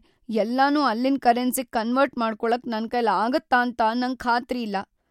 ಎಲ್ಲನೂ ಅಲ್ಲಿನ್ ಕರೆನ್ಸಿಗ್ ಕನ್ವರ್ಟ್ ಮಾಡ್ಕೊಳಕ್ ನನ್ಕೈಲ್ ಆಗತ್ತಾಂತ ನಂಗ್ ಖಾತ್ರಿಯಿಲ್ಲ,